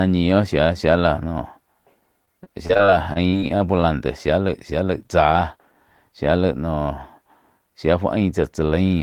náh ñi óh shía-shía la jo shía la jain áh volante shía laig-shía laig tsáh shía laig noh. Shá fu ain tsá tsá lain